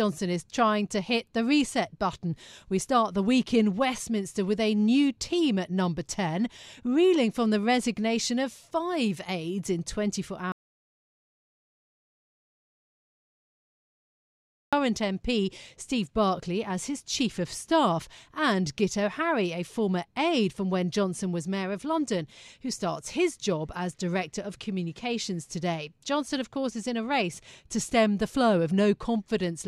Johnson is trying to hit the reset button. We start the week in Westminster with a new team at number 10. Reeling from the resignation of five aides in 24 hours current MP Steve Barclay as his Chief of Staff, and Guto Harri, a former aide from when Johnson was Mayor of London, who starts his job as Director of Communications today. Johnson, of course, is in a race to stem the flow of no confidence